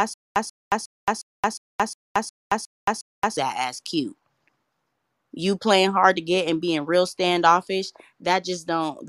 that as cute you playing hard to get and being real standoffish that just don't